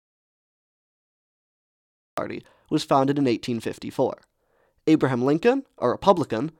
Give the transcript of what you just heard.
Party was founded in 1854. Abraham Lincoln, a Republican,